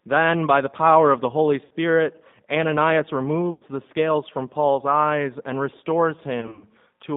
Then, by the power of the Holy Spirit, Ananias removes the scales from Paul's eyes and restores him to